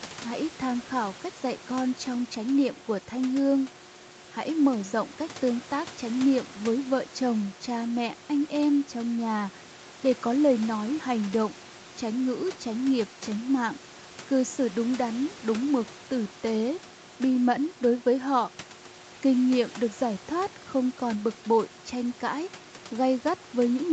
Hãy tham khảo cách dạy con trong chánh niệm của Thanh Hương Hãy mở rộng cách tương tác chánh niệm với vợ chồng, cha mẹ, anh em trong nhà để có lời nói hành động, tránh ngữ, tránh nghiệp, tránh mạng, cư xử đúng đắn, đúng mực, tử tế, bi mẫn đối với họ. Kinh nghiệm được giải thoát không còn bực bội, tranh cãi, gây gắt với những